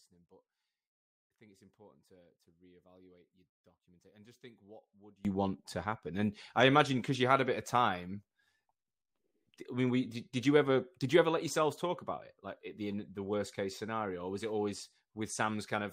listening. But I think it's important to to reevaluate your documentation and just think what would you want to happen. And I imagine because you had a bit of time. I mean, we did, did you ever did you ever let yourselves talk about it, like the the worst case scenario, or was it always with Sam's kind of,